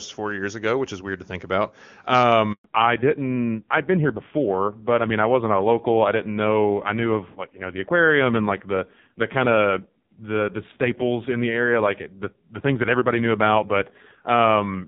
four years ago, which is weird to think about, um, I didn't. I'd been here before, but I mean, I wasn't a local. I didn't know. I knew of like you know the aquarium and like the the kind of the the staples in the area, like the the things that everybody knew about. But um,